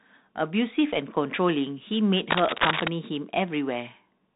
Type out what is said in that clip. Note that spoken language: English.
abusive and controlling he made her accompany him everywhere